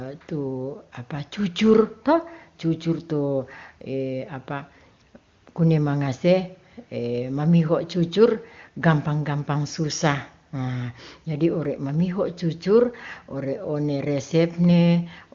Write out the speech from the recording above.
cucur tu kunemangase mamiho cucur gampang-gampang susah. jadi ore' mamiho cucur ore' one resep ne,